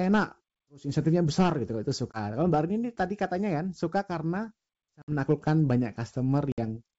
enak terus insentifnya besar gitu itu suka kalau baru ini tadi katanya kan suka karena bisa menaklukkan banyak customer yang